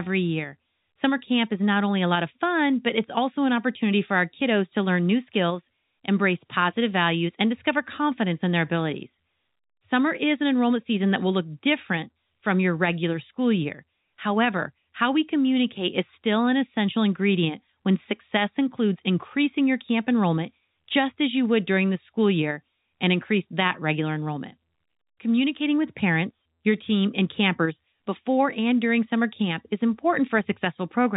every year. Summer camp is not only a lot of fun, but it's also an opportunity for our kiddos to learn new skills, embrace positive values, and discover confidence in their abilities. Summer is an enrollment season that will look different from your regular school year. However, how we communicate is still an essential ingredient when success includes increasing your camp enrollment just as you would during the school year and increase that regular enrollment. Communicating with parents, your team, and campers before and during summer camp is important for a successful program.